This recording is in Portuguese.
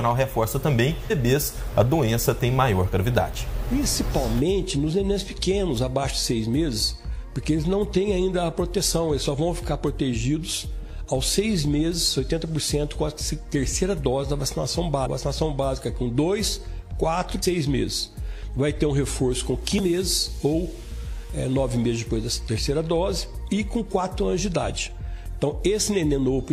reforça também bebês a doença tem maior gravidade. Principalmente nos nenéns pequenos, abaixo de seis meses, porque eles não têm ainda a proteção, eles só vão ficar protegidos aos seis meses, 80% com a terceira dose da vacinação básica. vacinação básica é com dois, quatro seis meses. Vai ter um reforço com 15 meses ou é, nove meses depois da terceira dose e com quatro anos de idade. Então, esse neném novo,